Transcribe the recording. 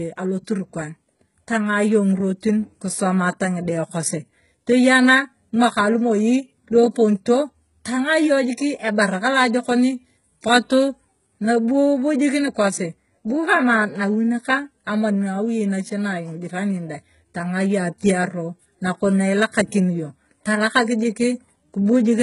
aluturkan. tung'aa iyong' ng'irotin kisomata ng'idae kosi tuyanae ng'imwakae lomoi luu eeparito tong'aa iyo jikii ebaraka loa jokoni, potuu ng'ubuu jik nikosi buu nikama nawii nakang' ama nawii nacee nang'ijiranini dae tong'aa iyong' apiaro nakori na ilakakin iyong' tolakang jikii buu